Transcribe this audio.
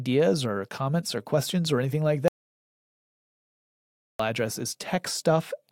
ideas or comments or questions or anything like that, address is techstuff